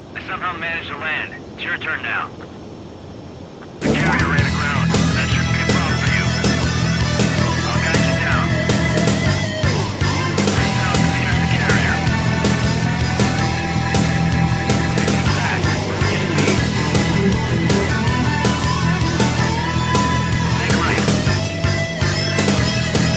I somehow managed to land. It's your turn now.